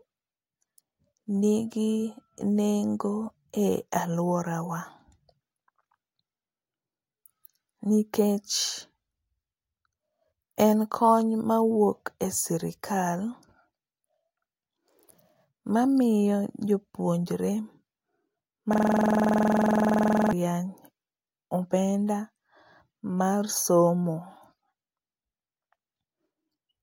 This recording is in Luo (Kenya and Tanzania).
nigi nengo e aluorawa nikech en kony mawuok e sirkal mamiyo jopuonjre mbalariany omenda mar somo.